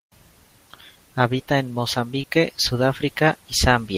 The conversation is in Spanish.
Habita en Mozambique, Sudáfrica y Zambia.